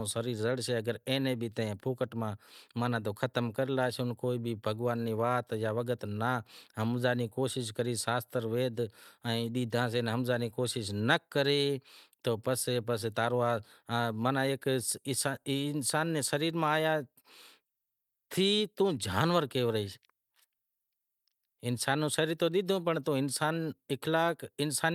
شریر زڑشے ماناں اینے بھی تمیں فوکٹ میں ختم کری لاشو ماناں بھگوان ری وات یا وگت ناں ہمزنڑ ری کوشش کری وید شاستراں ناں ہمزنڑ ری کوشش ناں کری تو پسے تاں رو ماناں انسان رے سریر ماں آیا تھی پر توں جانور کہیو رہیس، انسان رو سریر تو ڈیدہو پنڑ تو انسان اخلاقیات انسانیت